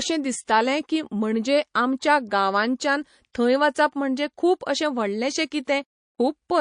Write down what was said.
अशें दिसतालें की म्हणजे आमच्या गांवानच्यान थंय वचप म्हणजे खूब अशें व्हडलेंशें कितें, खूब